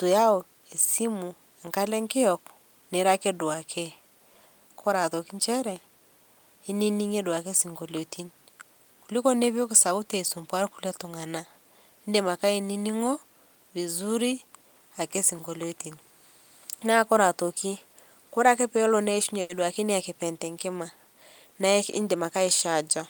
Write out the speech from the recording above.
iyau simu nkaloo nkiyok niro ake duake kore otoki ncheree ininingie duake sinkoliotin kuliko nipik sauti aisumbuaya lkulie tung'ana indim akee aininingo vizuri ake sinkoliotin naa kore atoki kore ake peelo neishinye inia kipente nkima naa indim ake aichajaa.